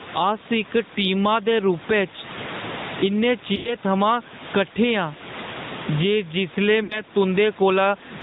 अस इक टीमा दे रूपै च इन्ने चिरै थमां कट्ठे आं जे जिसलै तुं'दे कोला